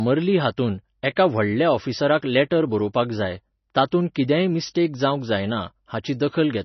Grammarly हातूंत, एका व्हडल्या ऑफिसराक लॅटर बरोवपाक जाय, तातूंत कितेंय मिस्टेक जावंक जायना, हाची दखल घेता.